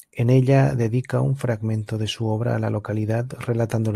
En ella dedica un fragmento de su obra a la localidad, relatando lo